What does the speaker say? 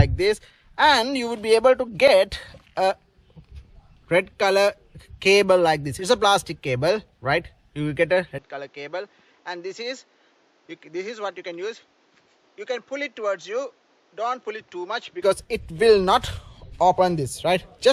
like this and you would be able to get a red color cable like this. It's a plastic cable, right? You will get a red color cable and this is you, this is what you can use. You can pull it towards you don't pull it too much because it will not open this right